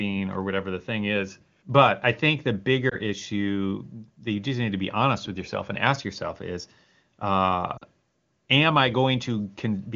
or whatever the thing is. But I think the bigger issue that you just need to be honest with yourself and ask yourself is uh, Am I going to con- be